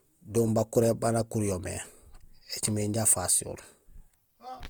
do bakuré baan akuur yo mé écimé inja afasol.